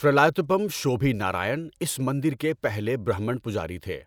فرائیلاتپم شوبھی نارائن اس مندر کے پہلے برہمن پجاری تھے۔